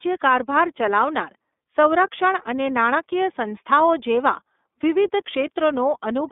કારભાર ચલાવનાર, સંરક્ષણ અને નાણાંકીય સંસ્થાઓ જેવા, વિવિધ ક્ષેત્રોનો અનુભવ